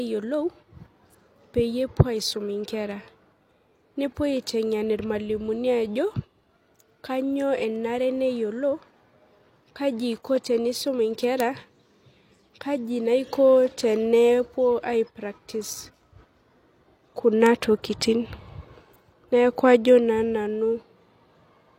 neyiolu peyie epuo aisum inkera nepuoi aiteng'en irmalimuni ajo kanyio enare neyiolo kaji eiko tenisum inkera kaji naa iko tenepuo ae practice kuna tokiting neku ajo naa nanu